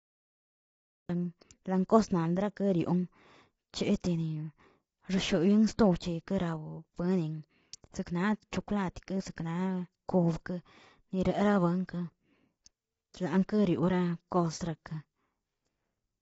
lagosta gagakerion etenin reshoyin ston ekarobuen zekna choklat ke sekna kobke nirarabuenka klan keriora kosdraka.